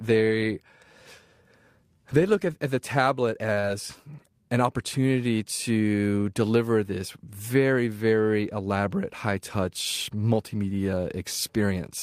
they, they look at, at the tablet as an opportunity to deliver this very, very elaborate, high touch multimedia experience,